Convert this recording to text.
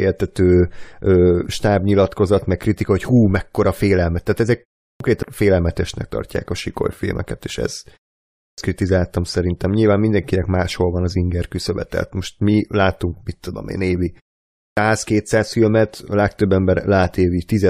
éltető ö, stábnyilatkozat, meg kritika, hogy hú, mekkora félelmet. Tehát ezek konkrétan félelmetesnek tartják a sikoly filmeket, és ez, ezt kritizáltam szerintem. Nyilván mindenkinek máshol van az inger küszöbe, tehát most mi látunk, mit tudom én, évi 100-200 filmet, a legtöbb ember lát évi